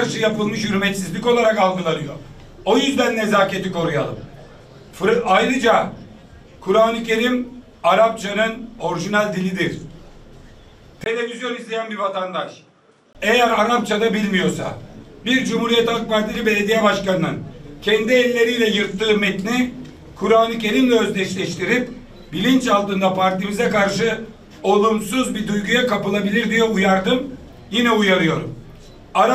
karşı yapılmış hürmetsizlik olarak algılanıyor. O yüzden nezaketi koruyalım. Ayrıca Kur'an-ı Kerim Arapçanın orijinal dilidir televizyon izleyen bir vatandaş eğer Arapçada bilmiyorsa bir Cumhuriyet Halk Partili belediye başkanının kendi elleriyle yırttığı metni Kur'an-ı Kerim'le özdeşleştirip bilinç altında partimize karşı olumsuz bir duyguya kapılabilir diye uyardım. Yine uyarıyorum.